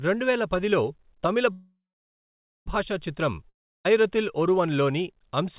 రెండువేల పదిలో తమిళభాషా చిత్రం ఆయిరతిల్ ఒరువన్లోని అంశం